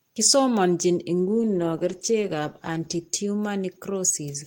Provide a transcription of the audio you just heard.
Kisomanjin ng'uno kerchekap anti tumor necrosis.